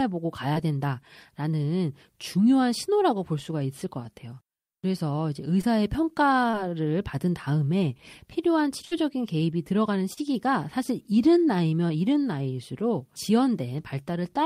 가야 된다라는 중요한 신호라고 볼 수가 있을 것 같아요. 그래서 이제 의사의 평가를 받은 다음에 필요한 치료적인 개입이 들어가는 시기가 사실 이른 나이면 이른 나이일수록 지연된 발달을